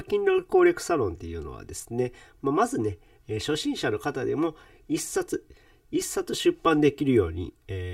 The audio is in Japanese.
k i 攻略サロンっていうのはですね、まあ、まずね、え初心者の方でも1冊、1冊出版できるように、え